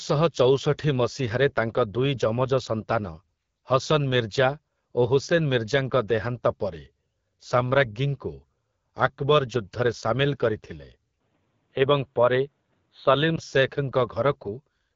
ଚଉଷଠି ମସିହାରେ ତାଙ୍କ ଦୁଇ ଯମଜ ସନ୍ତାନ ହସନ୍ ମିର୍ଜା ଓ ହୁସେନ୍ ମିର୍ଜାଙ୍କ ଦେହାନ୍ତ ପରେ, ସାମ୍ରାଜ୍ଞୀଙ୍କୁ ଆକ୍‌ବର୍‌ ଯୁଦ୍ଧରେ ସାମିଲ କରିଥିଲେ, ଏବଂ ପରେ ସଲିମ୍ ଶେଖ୍‌ଙ୍କ ଘରକୁ